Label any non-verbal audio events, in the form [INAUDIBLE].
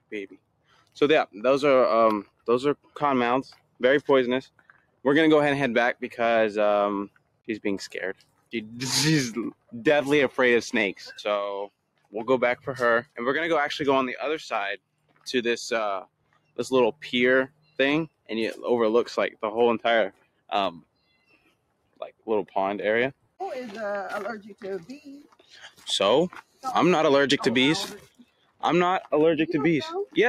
baby? So yeah, those are um, those are cottonmouths very poisonous. We're gonna go ahead and head back because um, she's being scared. She, [LAUGHS] she's definitely afraid of snakes. So we'll go back for her. And we're gonna go actually go on the other side to this uh, this little pier thing and it overlooks like the whole entire um, like little pond area. Who is uh, allergic to bees? So, I'm not allergic to bees. I'm not allergic you to bees. Know?